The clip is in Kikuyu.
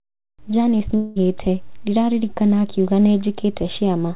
Janice nĩoigĩte "ndĩraririkana akiuga nĩnjĩkĩte ciama"